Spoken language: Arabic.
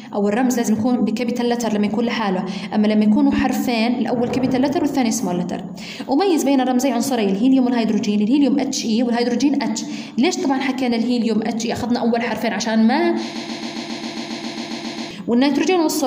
او الرمز لازم يكون بكابيتال لتر لما يكون لحاله اما لما يكونوا حرفين الاول كابيتال لتر والثاني سمول لتر اميز بين الرمزي عنصري الهيليوم والهيدروجين الهيليوم اتش اي e والهيدروجين اتش ليش طبعا حكينا الهيليوم اتش اي e؟ اخذنا اول حرفين عشان ما والنيتروجين والصوديوم